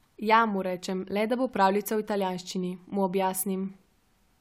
Ja, mu rečem, le da bo pravljica v italijanščini, mu objasnim.